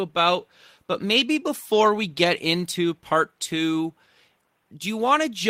about. But maybe before we get into part two, do you want to